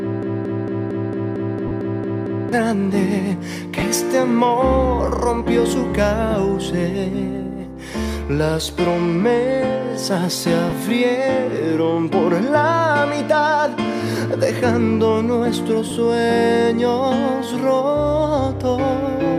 grande que este amor rompió su cauce. Las promesas se abrieron por la mitad, dejando nuestros sueños rotos.